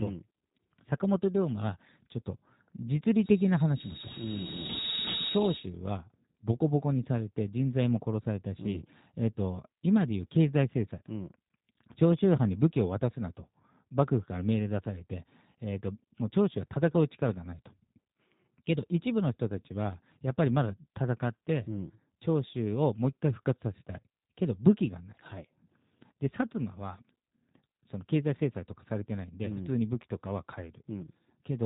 ど、う坂本龍馬はちょっと実利的な話もした、うんうん、長州はボコボコにされて人材も殺されたし、うん、えーと、今でいう経済制裁、うん、長州藩に武器を渡すなと幕府から命令出されて、えーと、ともう長州は戦う力がないと。けど一部の人たちはやっぱりまだ戦って、うん、長州をもう一回復活させたいけど武器がない。はい、で薩摩はその経済制裁とかされてないんで、うん普通に武器とかは買えるうん。け